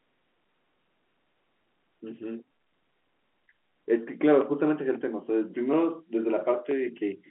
ujú. Es que, claro, justamente es el tema. O sea, primero, desde la parte de que